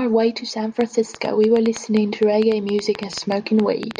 our way to San Francisco, we were listening to reggae music and smoking weed.